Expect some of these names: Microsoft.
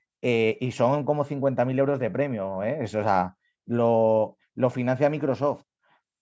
eh, y son como 50.000 euros de premio, ¿eh? Eso, o sea, lo, lo financia Microsoft.